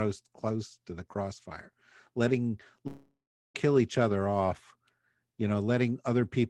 close to the crossfire letting kill each other off you know letting other